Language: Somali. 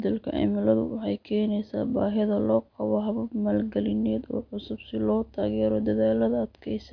cimiladu waxay keenaysaa baahida loo qabo habab maalgelineed oo cusub si loo taageero dadaallada adkeysiga